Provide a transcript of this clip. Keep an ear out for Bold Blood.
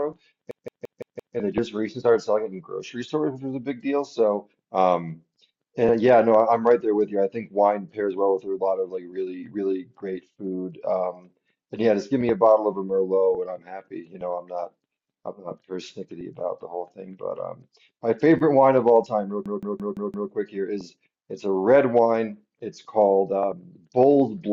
and they just recently started selling it in grocery stores, which was a big deal. So um and yeah, no, I- I'm right there with you. I think wine pairs well with a lot of like really, really great food. Um and yeah, just give me a bottle of a Merlot and I'm happy. You know, I'm not I'm not persnickety about the whole thing, but um my favorite wine of all time, real quick here, is it's a red wine. It's called um, Bold